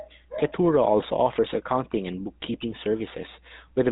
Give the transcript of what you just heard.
Ketura also offers accounting and bookkeeping services, with